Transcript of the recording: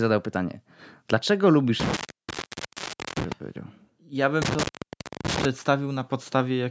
zadał pytanie, dlaczego lubisz odpowiedział? Ja bym przedstawił na podstawie